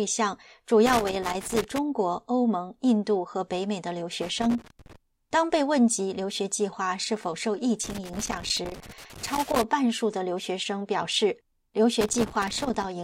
象主要为来自中国、欧盟、印度和北美的留学生。当被问及留学计划是否受疫情影响时，超过半数的留学生表示留学计划受到影